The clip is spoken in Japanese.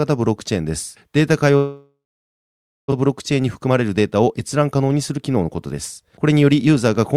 型ブロックチェーンです。データ可用ブロックチェーンに含まれるデータを閲覧可能にする機能のことです。これによりユーザーがコ